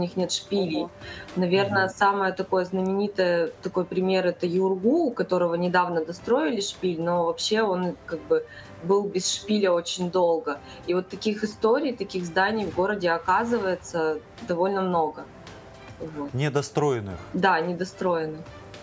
них нет шпилей. Наверное, mm-hmm. самое такое знаменитое такой пример это Юргу, у которого недавно достроили шпиль, но вообще он как бы был без шпиля очень долго. И вот таких историй, таких зданий в городе оказывается довольно много. Вот. Недостроенных. Да, недостроенных.